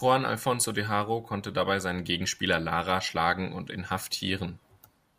Juan Alfonso de Haro konnte dabei seinen Gegenspieler Lara schlagen und inhaftieren.